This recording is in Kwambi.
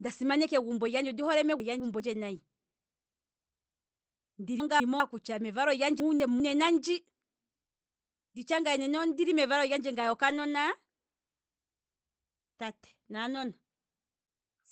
ondi hole megumbo lyandje nayi, ndi limo ngaa kutya mevalo lyandje nena ndji, nditsha ngaye nena ondili mevalo lyandje ngaye okanona, tate naanona